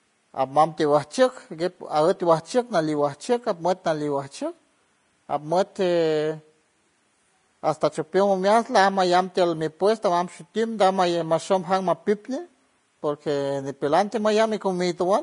amam tigual chiokj guet aguet ti gual chietj naligua chielt camiet naligua chield atmot tii hasta chipiomd umial leaman yam tiald mi puesto adam shutiend dama yem mashom jam mapitmie porque ni peland tie mayam mi comid tuwand